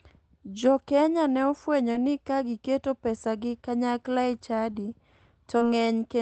Jokenya ne ofwenyo ni ka giketo pesagi kanyakla e chadi to ng'eny